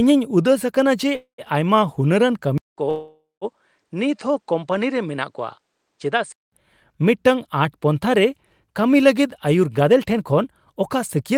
ᱤᱧᱤᱧ ᱩᱫᱟᱹᱥ ᱟᱠᱟᱱᱟ ᱡᱮ ᱟᱭᱢᱟ ᱦᱩᱱᱟᱹᱨᱟᱱ ᱠᱟᱹᱢᱤᱭᱟᱹ ᱠᱚ ᱱᱤᱛᱦᱚᱸ ᱠᱳᱢᱯᱟᱱᱤᱨᱮ ᱢᱮᱱᱟᱜ ᱠᱚᱣᱟ ᱪᱮᱫᱟᱜ ᱥᱮ ᱢᱤᱫᱴᱟᱝ ᱟᱸᱴ ᱯᱟᱱᱛᱷᱟᱨᱮ ᱠᱟᱹᱢᱤᱭ ᱞᱟᱹᱜᱤᱫᱟᱹᱭᱩᱨ ᱜᱟᱰᱮᱞ ᱴᱷᱮᱱ ᱠᱷᱚᱱ ᱚᱠᱟ ᱥᱟᱹᱠᱭᱟᱹᱛ